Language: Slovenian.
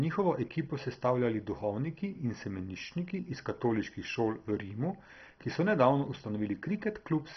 njihovo ekipo sestavljali duhovniki in semeniščniki iz katoliških šol v Rimu, ki so nedavno ustanovili Kriket klub